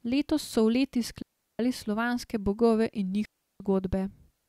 Letos so v led izklesali slovanske bogove in zgodbe.